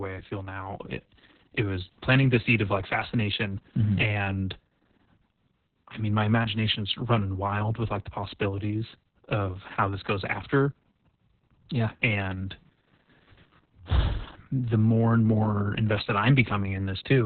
way I feel now, it it was planting the seed of like fascination mm-hmm. and I mean my imagination's running wild with like the possibilities of how this goes after yeah. And the more and more invested I'm becoming in this too,